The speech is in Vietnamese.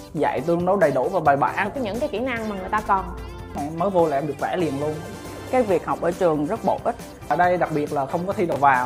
dạy tương đối đầy đủ và bài bản được cái những cái kỹ năng mà người ta cần em mới vô là em được vẽ liền luôn cái việc học ở trường rất bổ ích ở đây đặc biệt là không có thi đầu vào